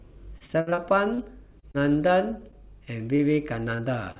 Sellapan Nandan and Vivekananda